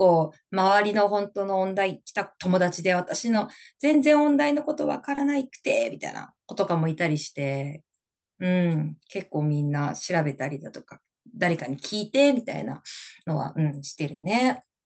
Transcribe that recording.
構周りの本当の音大来た友達で私の全然音大のこと分からないくて、みたいな子とかもいたりして、うん、結構みんな調べたりだとか、誰かに聞いて、みたいなのは、うん、してるね。